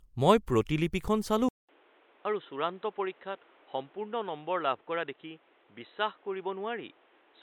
মই প্ৰতিলিপিখন চালোঁ আৰু চূড়ান্ত পৰীক্ষাত সম্পূৰ্ণ নম্বৰ লাভ কৰা দেখি বিশ্বাস কৰিব নোৱাৰি